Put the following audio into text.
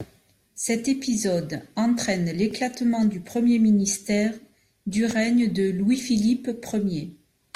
Cet épisode entraîne l'éclatement du premier ministère du règne de Louis-Philippe Ier.